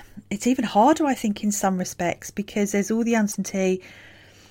it's even harder, I think, in some respects, because there's all the uncertainty.